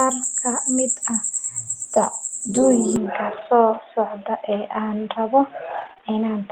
qaar ka mid ah dhacdooyinka soo socda ee aan rabo inaan tago?